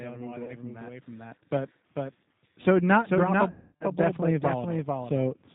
So I don't know why they ever moved away from that. But so not droppable, but definitely volatile. So